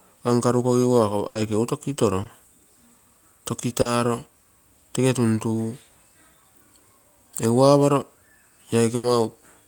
kankarkogigu ako aike egu tokitaro tege tuntugu, egu aparo ia aike mau